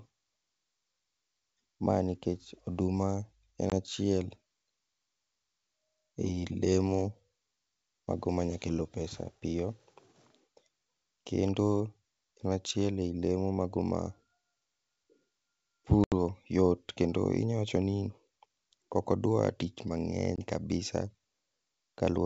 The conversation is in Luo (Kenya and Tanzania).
ma nikech, oduma en achiel ei lemo mago manya kelo pesa piyo. Kendo e lemo mago ma puro yot kendo inya wacho ni ok odwa tich mangény kabisa kaluwore